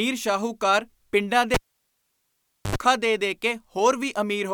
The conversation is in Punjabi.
ਸ਼ਾਹੂਕਾਰ ਪਿੰਡਾਂ ਦੇ ਧੋਖਾ ਦੇ ਦੇ ਕੇ ਹੋਰ ਵੀ ਅਮੀਰ ਹੋ